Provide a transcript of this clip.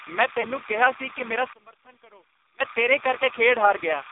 ਮੈਂ ਤੈਨੂੰ ਕਿਹਾ ਸੀ ਕਿ ਮੇਰਾ ਸਮਰਥਨ ਕਰੋ! ਮੈਂ ਤੇਰੇ ਕਰਕੇ ਖੇਡ ਹਾਰ ਗਿਆ!